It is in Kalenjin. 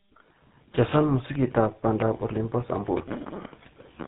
Chesan musikitab bandab olin bo samburu